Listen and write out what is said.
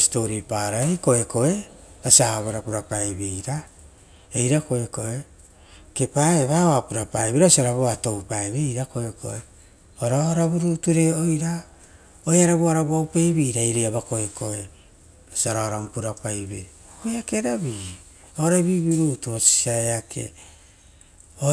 siposipopapo era koekoe osia auero purapaeveira eira koekoe kepa eva oa puapaevera oisio ra voa toupaeve ora oaravu rutu re oira oearovu ouravu oupavera oira iava ira koekoe oisira oravu purapaive ora eake